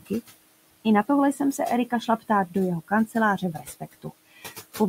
I na tohle jsem se Erika šla ptát do jeho kanceláře v Respektu.